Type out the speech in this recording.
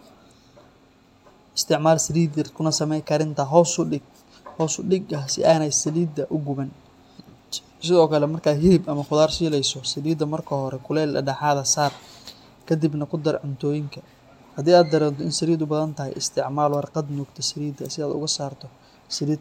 samee karinta hoos u dhig ah si aanay saliiddu u guban. Sidoo kale, markaad hilib ama khudaar shiileyso, saliidda marka hore kuleyl dhexdhexaad ah saar, kadibna ku dar cuntooyinka. Haddii aad dareento in saliiddu badan tahay, isticmaal warqad nuugta saliidda si aad uga saarto saliidda